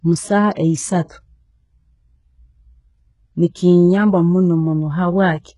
mu saaha isatu nikinyamba muno muno, habwaaki,